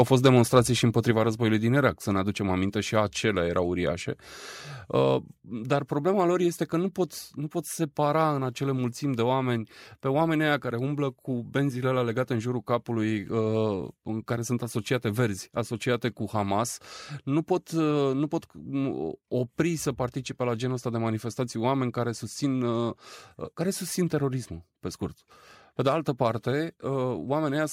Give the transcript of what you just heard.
fost demonstrații și împotriva războiului din Irak, să ne aducem aminte și acelea erau uriașe, uh, dar problema lor este că nu pot, nu pot separa în acele mulțimi de oameni pe oamenii aia care umblă cu benzile alea legate în jurul capului, uh, în care sunt asociate verzi, asociate cu Hamas, nu pot, uh, nu pot opri să participe la genul ăsta de manifestații oameni care susțin, care susțin terorismul, pe scurt. Pe de altă parte, ă, oamenii ăia